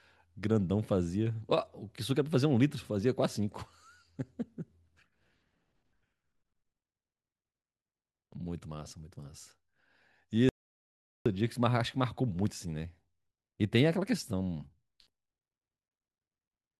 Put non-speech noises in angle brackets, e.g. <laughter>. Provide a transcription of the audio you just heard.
Grandão fazia. Ó, o que suco era pra fazer um litro, fazia quase cinco. <laughs> Muito massa, muito massa. E Zodíaco mar- acho que marcou muito, assim, né? E tem aquela questão,